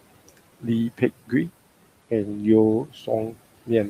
Lee Peh Gee and Yeo Song Nian